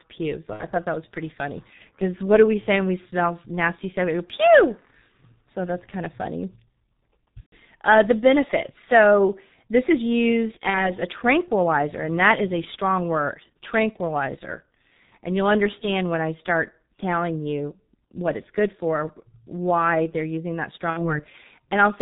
pew. So thought that was pretty funny. Because what do we say when we smell nasty stuff? We go pew. So that's kind of funny. Uh, the benefits. So this is used as a tranquilizer, and that is a strong word tranquilizer. And you'll understand when I start telling you what it's good for, why they're using that strong And also